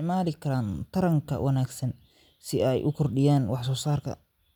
isticmaali karaan taran ka wanaagsan si ay u kordhiyaan wax soo saarka.